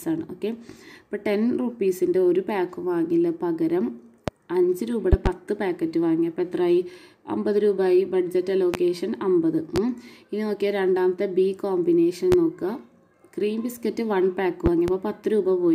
okay അപ്പോൾ ten റുപ്പീസിൻ്റെ ഒരു പാക്ക് വാങ്ങില്ല പകരം അഞ്ച് രൂപയുടെ പത്ത് പാക്കറ്റ് വാങ്ങി അപ്പോൾ എത്രയായി അമ്പത് രൂപയായി ബഡ്ജറ്റ് അലോക്കേഷൻ അമ്പത് ഇനി നോക്കിയാൽ രണ്ടാമത്തെ ബി കോമ്പിനേഷൻ നോക്കുക ക്രീം ബിസ്ക്കറ്റ് വൺ പാക്ക് വാങ്ങിയപ്പോൾ പത്ത് രൂപ പോയി